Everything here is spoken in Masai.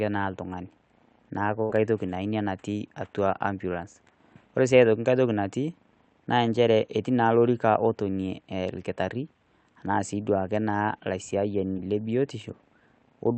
naa oltung'ani. Neaku naa enkai toki naa ina natii atua ambulance. Kore sii naa enkai toki natii, naa nchere etii naa olorika latonie olkitari anaa sii duo ake olaisiayani le biotisho,